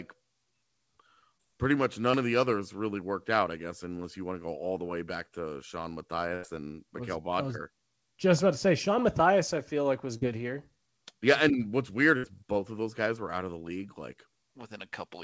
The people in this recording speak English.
pretty much none of the others really worked out, I guess, unless you want to go all the way back to Shawn Matthias and Mikkel Boedker. Just about to say, Shawn Matthias, I feel like was good here. Yeah, and what's weird is both of those guys were out of the league like within a couple